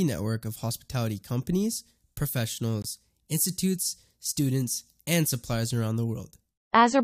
network of hospitality companies, professionals, institutes, students, and suppliers around the world.